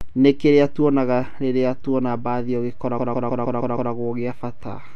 "Nĩ kĩrĩa twĩkaga rĩrĩa twona bathi ĩyo gĩkoragwo gĩa bata"